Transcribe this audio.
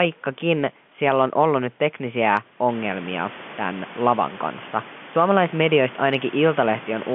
vaikkakin siellä on ollut nyt teknisiä ongelmia tämän lavan kanssa. Suomalaismedioista ainakin Iltalehti on